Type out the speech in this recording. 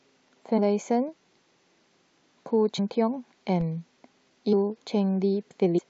Finlayson Khoo Cheng Tiong and Eu Cheng Li Phyllis